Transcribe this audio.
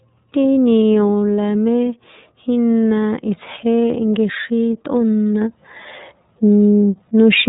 Ti nio la mé jína itjsé nkexrín tꞌóna, nnn,